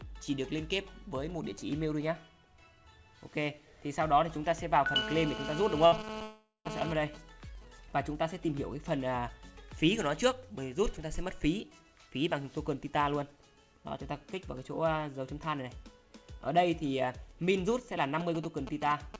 chỉ được liên kết với một địa chỉ email thôi nhá ok thì sau đó thì chúng ta sẽ vào phần claim để chúng ta rút đúng không ta sẽ ấn vào đây và chúng ta sẽ tìm hiểu cái phần à, phí của nó trước bởi rút chúng ta sẽ mất phí phí bằng token tita luôn đó chúng ta kích vào cái chỗ à, dấu chấm than này, này ở đây thì uh, min rút sẽ là 50 mươi token tita